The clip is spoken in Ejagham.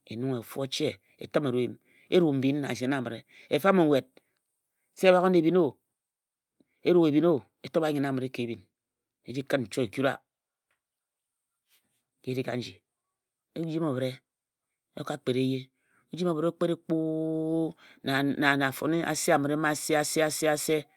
E nunghe ofu o che n tim e itue nyim e rue mbin na anyen amire o. E fame miset se bak wun ebhin o, E rue ebhin e tobha anyen amine ka ebhin, e ji kin nchoe e kura. Ka erik aji, ojimi obhire o ka kpe eye. Oji mi obhire okpere kpuu na afone ase ase ase amire